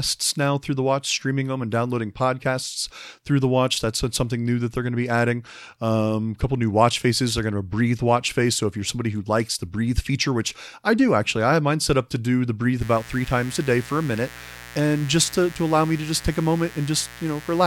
now through the watch, streaming them and downloading podcasts through the watch. That's something new that they're going to be adding. Um, a couple new watch faces. They're going to breathe watch face. So if you're somebody who likes the breathe feature, which I do actually. I have mine set up to do the breathe about three times a day for a minute and just to, to allow me to just take a moment and just, you know,